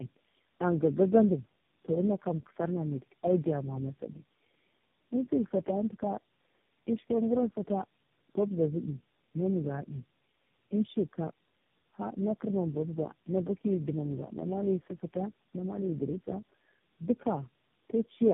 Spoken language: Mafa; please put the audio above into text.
an ga'gaga nduv to nenga kam un nkisarna um mwodep ai duo mama asabi en nzyi sata nte nka eh shka ngura sata babga azbay, mamga azbay, ehshig ka nha na kr'mam babga, na baki dhumamga, nda males sata, nda mala idrisa, duka nta ncu'nya